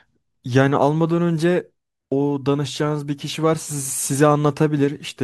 yani almadan önce o danışacağınız bir kişi var siz- size anlatabilir. İşte